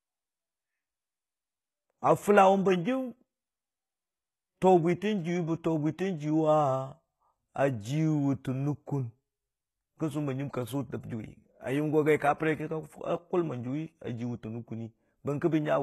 a fʊla wʊ hanjim bə too bwi tang jiyu ki, bə too bwitang jiyʊ wa, a jɨwʊ tən nʊkkʊn, kən nənni chuu hanjim ka sʊ dəb jʊwi a yəm go gai ka bəre ki, kə ka kʊlmi jʊwi a jiwʊ tən nʊngkʊnni, bəng kə bə nya